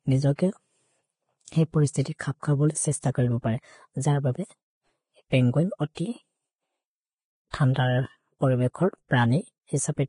तिमे होये तो